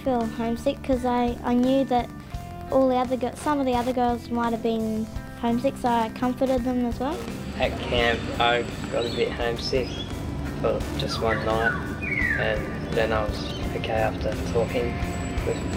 feel homesick because I, I knew that all the other some of the other girls might have been homesick so I comforted them as well. At camp I got a bit homesick for just one night and then I was okay after talking with